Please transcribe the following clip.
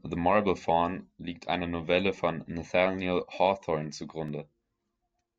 „The Marble Faun“ liegt eine Novelle von Nathaniel Hawthorne zu Grunde.